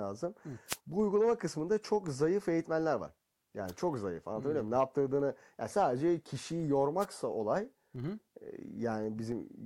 lazım. Hı. Bu uygulama kısmında çok zayıf eğitmenler var. Yani çok zayıf. Anlatabiliyor muyum? Ne yaptırdığını yani sadece kişiyi yormaksa olay Hı hı. E, yani bizim